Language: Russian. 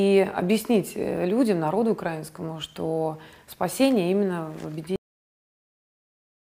И объяснить э, людям, народу украинскому, что спасение именно в объединении